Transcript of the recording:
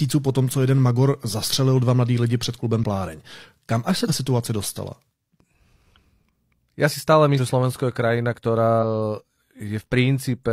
měsíců po tom, co jeden Magor zastřelil dva mladý lidi před klubem Tepláreň. Kam až se situace dostala? Ja si stále že Slovensko je krajina, ktorá je v princípe